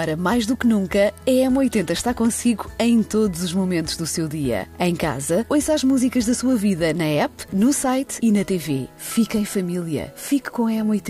mais do que nunca, a M80 está consigo em todos os momentos do seu dia. Em casa, ouça as músicas da sua vida na app, no site e na TV. Fique em família. Fique com a